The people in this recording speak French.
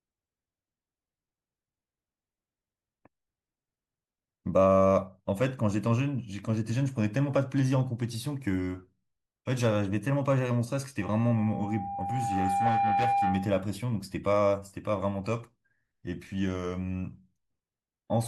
Bah, en fait, quand j'étais en jeune, j'ai- quand j'étais jeune, je prenais tellement pas de plaisir en compétition que, en fait, j'arrivais tellement pas à gérer mon stress que c'était vraiment un moment horrible. En plus, j'y allais souvent avec mon père qui me mettait la pression, donc c'était pas, c'était pas vraiment top. Et puis, euh, en